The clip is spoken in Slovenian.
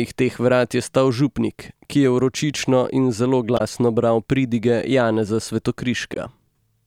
teh vrat je stal župnik, ki je vročično in zelo glasno bral pridige Janeza Svetokriškega.